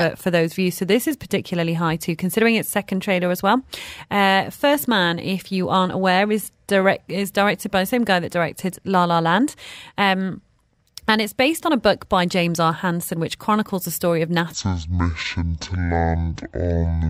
for, for those views. So this is particularly high too, considering its second trailer as well. Uh, First Man, if you aren't aware, is direct is directed by the same guy that directed La La Land. Um, and it's based on a book by James R. Hansen, which chronicles the story of NASA's mission to land on the